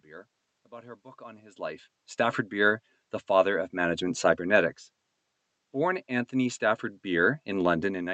Beer, about her book on his life, Stafford Beer, The Father of Management Cybernetics. Born Anthony Stafford Beer in London in